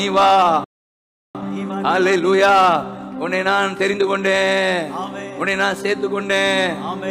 நீ வா ஆலே லூயா உன்னை நான் தெரிந்து கொண்டேன் உன்னை நான் சேர்த்து கொண்டேன்